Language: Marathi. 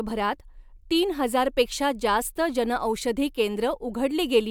देशभरात, तीन हजारपेक्षा जास्त जनऔषधी केंद्र उघडली गेली